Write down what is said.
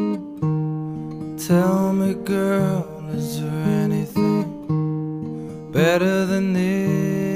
Tell me, girl, is there anything better than this?